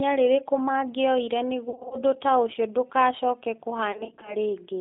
rĩrĩkũ mangĩoire nĩguo ũndũ ta ũcio ndũgacooke kũhaanĩka rĩngĩ?